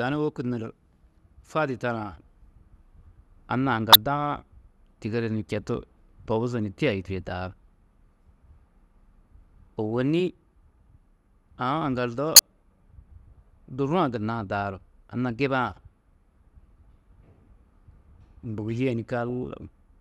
Tani wôku nur fadi tarã anna aŋgalda-ã tigiri ni četu tobuzu ni tia yûdurie daaru, ôwonni aũ aŋgaldo duruwo gunna daaru, anna giba-ã, bûgudie ni kal,